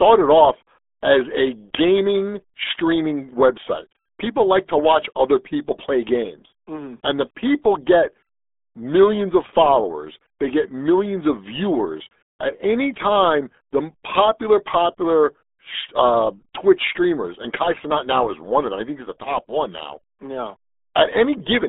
started off as a gaming streaming website people like to watch other people play games. Mm. And the people get millions of followers, they get millions of viewers. At any time, the popular, popular uh, Twitch streamers, and Kai Cenat now is one of them, I think he's the top one now. Yeah. At any given